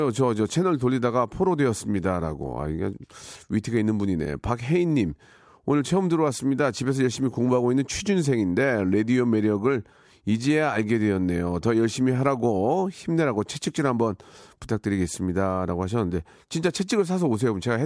저, 저 채널 돌리다가 포로되었습니다. 라고. 아, 이게 위트가 있는 분이네. 박혜인님, 오늘 처음 들어왔습니다. 집에서 열심히 공부하고 있는 취준생인데, 레디오 매력을 이제야 알게 되었네요. 더 열심히 하라고, 힘내라고 채찍질 한번 부탁드리겠습니다. 라고 하셨는데, 진짜 채찍을 사서 오세요. 그럼 제가